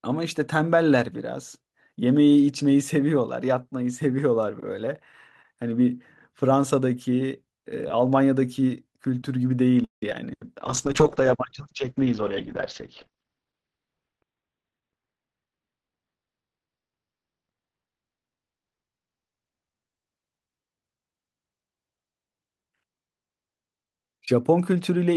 Ama işte tembeller biraz. Yemeği içmeyi seviyorlar, yatmayı seviyorlar böyle. Hani bir Fransa'daki, e, Almanya'daki kültür gibi değil yani. Aslında çok da yabancılık çekmeyiz oraya gidersek. Japon kültürüyle